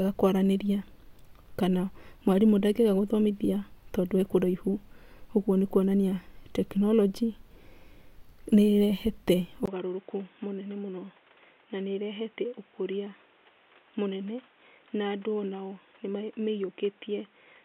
kwaranĩria, kana mwarimũ ndagĩaga gũthomithia tondũ e kũraihu. Ũguo nĩ kuonania tekinoronjĩ nĩ ĩrehete ũgarũrũku mũnene mũno na nĩ ĩrehete ũkũria mũnene, na andũ ona o nĩ mamĩiyũkĩtie